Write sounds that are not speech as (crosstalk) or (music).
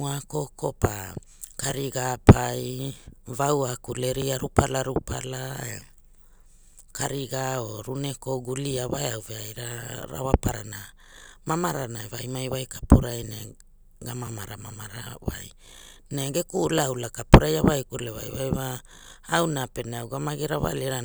a koko pa kariga a pai uau a kule ria rupala rupala eh kariga or runeko gulia wa eau veaira rawa parana mavarana e wai mai kapurai ne ga mamara mamara wai ne geku ulaula kapurai (noise) a waikule wai waiwa auna pene augamagi rawali rana